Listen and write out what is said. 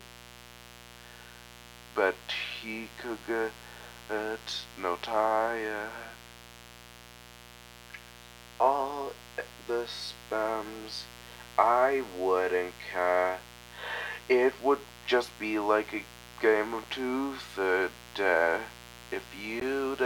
but he could get no tired all the spams, I wouldn't care. It would just be like a game of truth or dare. If you